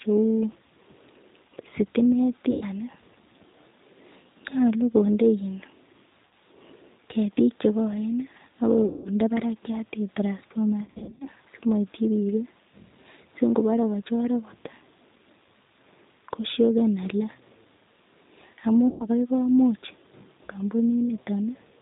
cheu stimet yani nyolu konde ketik chekoen ih akonde barakiat transfomait soiti si moityi biik ih si ngobore kochor okot ih koshoken alak amun makai komuch kampunit niton ih